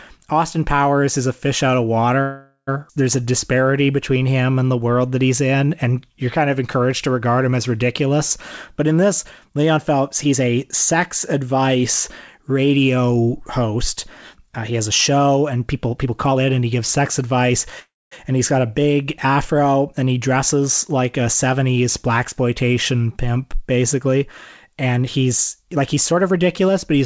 Austin Powers is a fish out of water. There's a disparity between him and the world that he's in, and you're kind of encouraged to regard him as ridiculous. But in this, Leon Phelps, he's a sex advice radio host. Uh, he has a show, and people people call it, and he gives sex advice. And he's got a big afro, and he dresses like a '70s black exploitation pimp, basically. And he's like he's sort of ridiculous, but he's